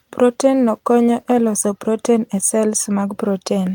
Proten no konyo e loso proten e cells mag proten